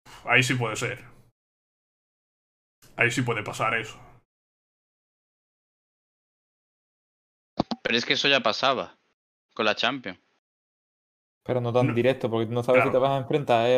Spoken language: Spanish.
Ahí sí puede ser. Ahí sí puede pasar eso. Pero es que eso ya pasaba con la Champions. Pero no tan directo, porque no sabes si te vas a enfrentar eh,